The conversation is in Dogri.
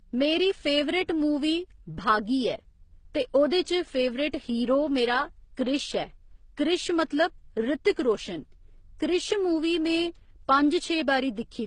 मेरी फेवरेट मूवी 'भागी' ऐ ते ओह्‌दे च फेवरेट हिरो मेरा क्रिश ऐ क्रिश मतलब ऋितिक रोशन क्रिश मूवी में पंज छे बारी दिक्खी